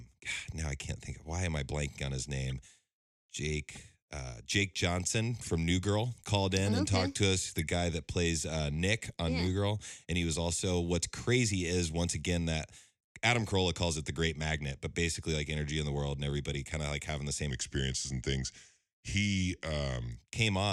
God, now I can't think of why am I blanking on his name Jake uh, Jake Johnson from New Girl called in okay. and talked to us, the guy that plays uh, Nick on yeah. New Girl. And he was also, what's crazy is once again that Adam Carolla calls it the great magnet, but basically like energy in the world and everybody kind of like having the same experiences and things. He um, came